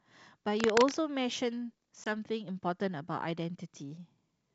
but you also mentioned something important about identity